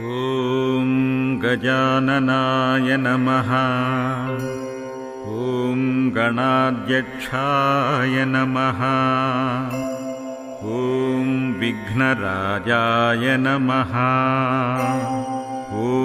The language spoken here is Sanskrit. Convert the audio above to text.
ॐ गजाननाय नमः ॐ गणाध्यक्षाय नमः ॐ विघ्नराजाय नमः